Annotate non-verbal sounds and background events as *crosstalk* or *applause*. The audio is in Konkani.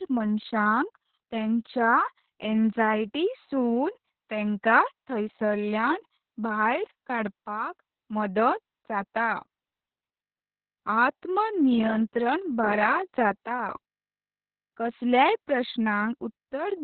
माणसांक तेंच्या *unintelligible* सुन तेंका थाइसारल्यां भायर कडपाक मदद जाता। आत्म नियंत्रण बरा जाता, आनी कसल्याय प्रश्नांक उत्तर